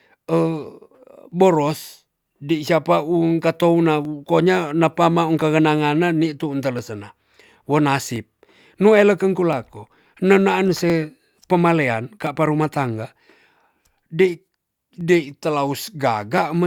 boros di sia pa ung katou na konya napa maung kegena ngana nitu un telesena wo nasib nu eleken ku lako nenaan se pemalean kapa ruma tangga dei dei telaus gaga